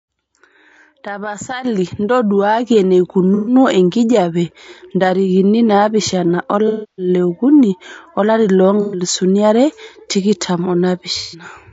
tapasali ntoduaki eneikununo enkijiape ntarikini naapishana olapa leokuni olari loonkalisuni are tikitam onaapishana